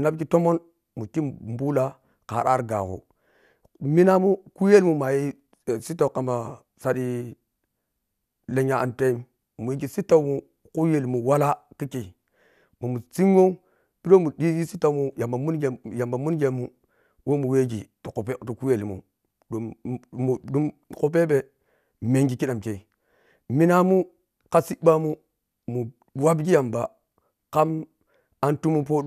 muntabghi tomun munkhi bhula kha tomun munkhi vhila kha arghaghu minamun khayel mun munayi sittau kha sadhi lenyha antai muyigi sittaumun kheyel mun walla khikye mamunsingwo pidhi wah munyigi sintaumun mooh yamba mungyemun yamba mungyemun wah munwagi ti khinyelmun dom-dom khuphebe mengi khidham khe munamun khasibbamun munwabghe yamba kham antaimu podhu